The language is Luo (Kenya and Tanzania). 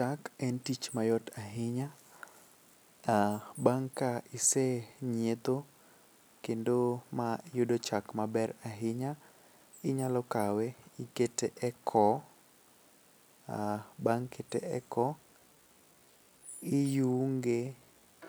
chak en tich mayot ahinya, bang' ka isenyiedho kendo ma iyudo chak maber ahinya. Inyalo kawe ikete e koo bang' kete e koo iyunge